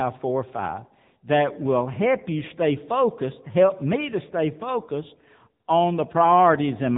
have four or five, that will help you stay focused, help me to stay focused on the priorities in